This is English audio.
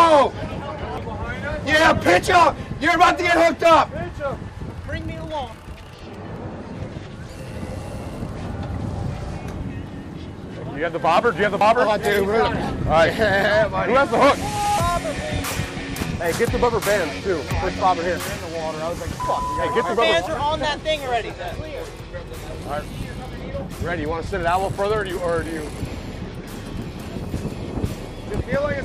Yeah, pitch up. You're about to get hooked up. You have the bobber? Do you have the bobber? Oh, I do. All right. Yeah, Who has the hook? Hey, get the bobber bands too. First bobber here. In the water. I was like, fuck. Hey, get the rubber bands are on that thing already. clear. All right. Ready? You want to send it out a little further, or do you? Or do you... Does it feel like a